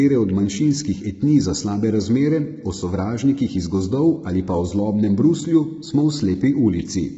od manjšinskih etnij za slabe razmere, o sovražnikih iz gozdov ali pa o zlobnem Bruslju, smo v slepi ulici.